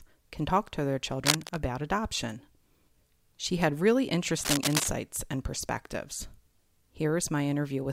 can talk to their children about adoption. She had really interesting insights and perspectives. Here is my interview